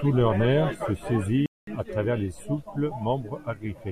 Tous leurs nerfs se saisirent à travers les souples membres agriffés.